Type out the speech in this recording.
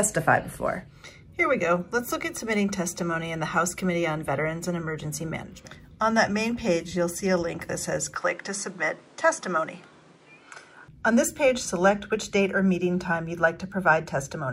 testify before. Here we go. Let's look at submitting testimony in the House Committee on Veterans and Emergency Management. On that main page, you'll see a link that says click to submit testimony. On this page, select which date or meeting time you'd like to provide testimony